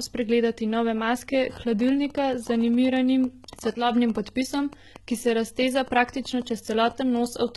spregledati nove maske hladilnika z animiranim svetlobnim podpisom, ki se razteza praktično čez celoten nos